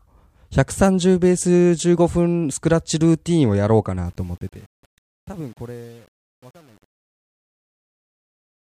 130ベース15分スクラッチルーティンをやろうかなと思ってて多分これ分かんないですけどね世界初の気がするん